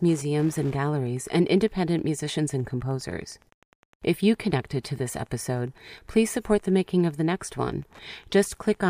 museums, and galleries, and independent musicians and composers. If you connected to this episode, please support the making of the next one. Just click on